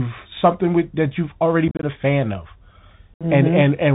something with that you've already been a fan of Mm-hmm. and and and